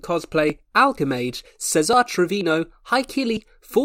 Cosplay, Alchemage, Cesar Trevino, Haikili, Force